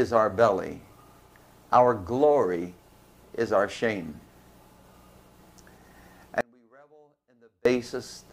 is our belly. Our glory is our shame. And basest